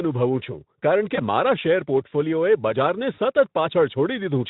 અનુભવું છું, કારણ કે મારા શેર પોર્ટફોલિયોએ બજારને સતત પાછળ છોડી દીધું